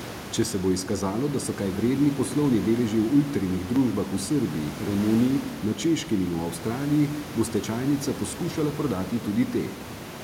Če se bo izkazalo, da so kaj vredni poslovni deleži v Ultrinih družbah v Srbiji, Romuniji, na Češkem in v Avstraliji, bo stečajnica poskušala prodati tudi te.